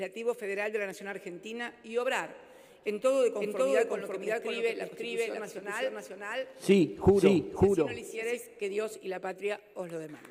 Legislativo Federal de la Nación Argentina y obrar en todo de conformidad con lo que prescribe la Constitución Nacional. Sí, juro. Si así no lo hicieres, que Dios y la patria os lo demanden.